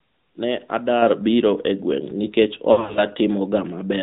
ne adar biro e gweng' ni nikech ohala timo ga maber